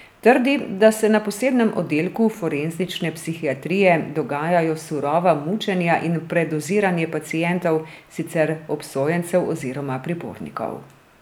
Trdi, da se na posebnem oddelku forenzične psihiatrije dogajajo surova mučenja in predoziranje pacientov, sicer obsojencev oziroma pripornikov.